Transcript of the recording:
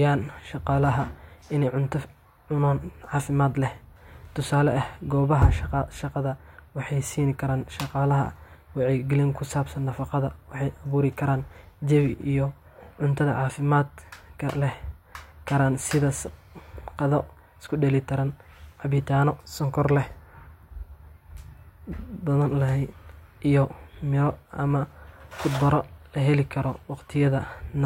shaqaalaha in ay cunaan cunto caafimaad leh. Tusaale ahaan, goobaha shaqada waxay siin karaan shaqaalaha wacyigelin ku saabsan nafaqada, waxayna abuuri karaan jawi ay cuntada caafimaadka leh ka heli karaan sida qado isku dheelitiran, cabitaanno aan sonkor badan lahayn, iyo miro ama khudaar la heli karo waqtiyada